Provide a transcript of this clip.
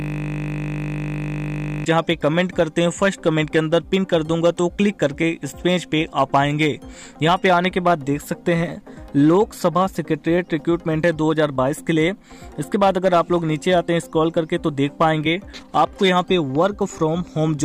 जहां पे कमेंट करते हैं फर्स्ट कमेंट के अंदर पिन कर दूंगा तो क्लिक करके इस पेज पे आ पाएंगे यहां पे आने के बाद देख सकते हैं लोकसभा सेक्रेटरीट रिक्रूटमेंट है दो के लिए इसके बाद अगर आप लोग नीचे आते हैं स्क्रॉल करके तो देख पाएंगे आपको यहाँ पे वर्क फ्रॉम होम